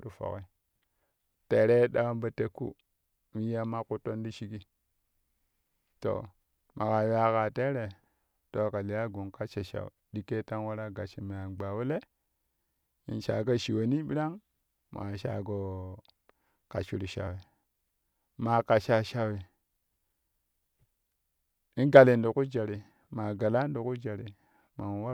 ti foki teerei ɗawan po teƙku ye yamma kutton ti shigi to maƙa yuwa kaa teere to kɛ liya gun kassho shau digi tamg waraa gassho me an gbawule in shago shiwoni biran ma wari shago kasshuru shaui maa kassha shaui in galin ti ka jeri maa galan ti ku jeri man